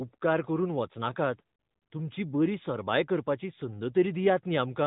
उपकार करून वचनाकात, तुमची बरी सरबाय करपाची संद तरी दियात न्ही आमकां.